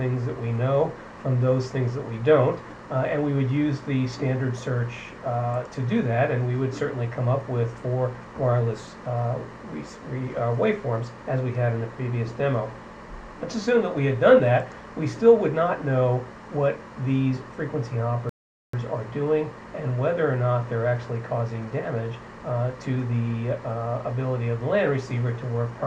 things that we know from those things that we don't. Uh, and we would use the standard search uh, to do that, and we would certainly come up with four wireless uh, re re uh, waveforms as we had in the previous demo. Let's assume that we had done that. We still would not know what these frequency hoppers are doing and whether or not they're actually causing damage uh, to the uh, ability of the LAN receiver to work